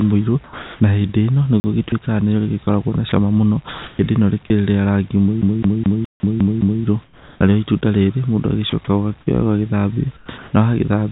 mũirũ na hĩndĩ ĩno, nĩ rĩgĩtuĩkaga nĩguo rĩkĩrĩ na cama mũno hĩndĩ ĩno rĩna rangi mũirũ. Narĩo itunda rĩrĩ mũndũ agĩcokaga akoya ũgagĩthambia na wagĩthambia